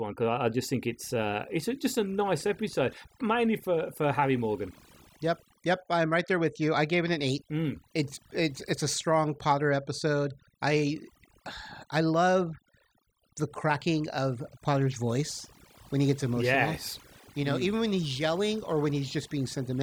one because I, I, just think it's uh, it's a, just a nice episode, mainly for for Harry Morgan. Yep, Yep, I'm right there with you. I gave it an eight. Mm. It's it's it's a strong Potter episode. I I love the cracking of Potter's voice when he gets emotional. Yes. You know, mm-hmm. even when he's yelling or when he's just being sentimental,